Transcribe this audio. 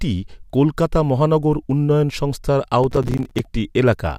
এটি কলকাতা মহানগর উন্নয়ন সংস্থার আওতাধীন একটি এলাকা।